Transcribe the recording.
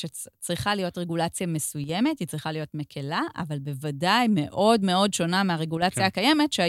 שצריכה להיות רגולציה מסוימת, היא צריכה להיות מקלה, אבל בוודאי מאוד מאוד שונה מהרגולציה כן. הקיימת,